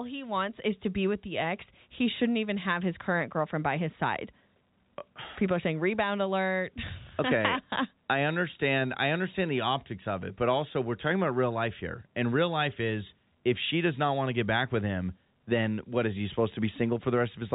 he wants is to be with the ex, he shouldn't even have his current girlfriend by his side. People are saying rebound alert. okay. I understand I understand the optics of it, but also we're talking about real life here. And real life is if she does not want to get back with him, then what is he supposed to be single for the rest of his